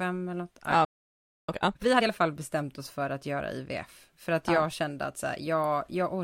5 eller något. Ja. Ah, okay. ah. Vi hade i alla fall bestämt oss för att göra IVF. För att ah. jag kände att så här, jag, jag